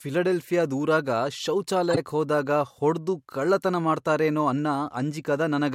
ಫಿಲಡೆಲ್ಫಿಯಾದ್ ಊರಾಗ ಶೌಚಾಲಯಕ್ಕ್ ಹೋದಾಗ ಹೊಡ್ದು ಕಳ್ಳತನಾ ಮಾಡ್ತಾರೆನೋ ಅನ್ನ ಅಂಜಿಕದ ನನಗ.